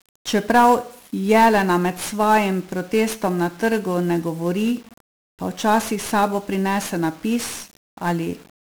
Čeprav Jelena med svojim protestom na trgu ne govori, pa včasih s sabo prinese napis ali